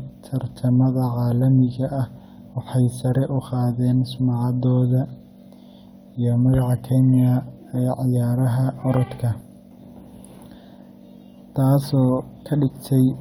tartamada caalamiga ah waxay sare u qaadeen sumcaddooda iyo magaca Kenya ee ciyaaraha orodka, taasoo ka dhigtay